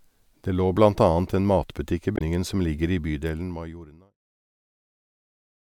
Det lå blant annet en matbutikk i bygningen, som ligger i bydelen Majorna i Göteborg.